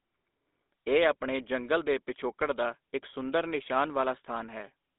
ਇਹ ਆਪਣੇ ਜੰਗਲ ਦੇ ਪਿਛੋਕੜ ਦਾ ਇੱਕ ਸੁੰਦਰ ਨਿਸ਼ਾਨ ਵਾਲਾ ਸਥਾਨ ਹੈ।